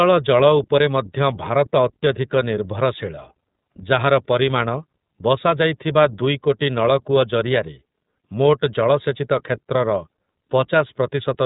ଜଳ ଉପରେ ମଧ୍ୟ ଭାରତ ଅତ୍ୟଧିକ ନିର୍ଭରଶୀଳ, ଯାହାର ପରିମାଣ, ବସାଯାଇଥିବା ଦୁଇ କୋଟି ନଳକୂଅ ଜରିଆରେ, ମୋଟ ଜଳସେଚିତ କ୍ଷେତ୍ରର ପଚାଶ ପ୍ରତିଶତରୁ